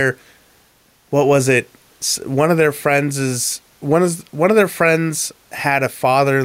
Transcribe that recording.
what was it? One of their friends is one is one of their friends had a father-in-law